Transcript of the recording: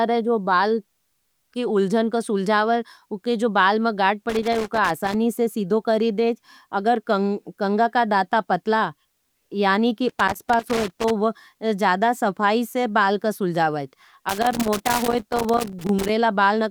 कंगा का दाता पतला यानि की पास पास होई तो ज़ादा सफाई से बाल का सुलजावा। अगर मोटा होई तो गुंगरेला बाल